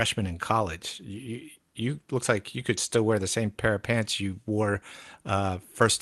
freshman in college. You, you looks like you could still wear the same pair of pants you wore uh, first